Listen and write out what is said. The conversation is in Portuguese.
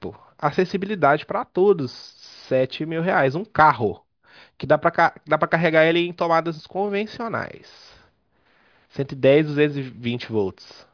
pô. Acessibilidade pra todos, sete mil reais. Um carro que dá pra, ca- dá pra carregar ele em tomadas convencionais. cento e dez, duzentos e vinte volts.